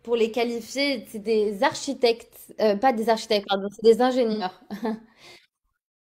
pour les qualifier. C'est des architectes, euh, pas des architectes, pardon, c'est des ingénieurs.